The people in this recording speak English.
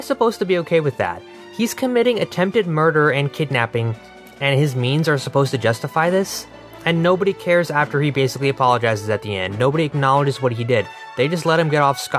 supposed to be okay with that? He's committing attempted murder and kidnapping, and his means are supposed to justify this? And nobody cares after he basically apologizes at the end. Nobody acknowledges what he did. They just let him get off scot